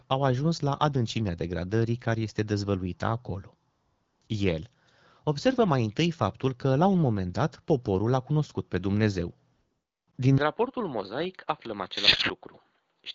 au ajuns la adâncimea degradării care este dezvăluită acolo. El observă mai întâi faptul că, la un moment dat, poporul a cunoscut pe Dumnezeu. Din raportul mozaic aflăm același lucru. Știm